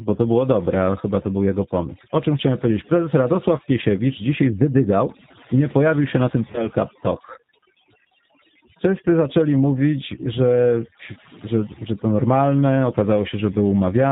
bo to było dobre, a chyba to był jego pomysł. O czym chciałem powiedzieć? Prezes Radosław Piesiewicz dzisiaj wydygał i nie pojawił się na tym PLK TOK. Wszyscy zaczęli mówić, że, że, że to normalne, okazało się, że był umawiany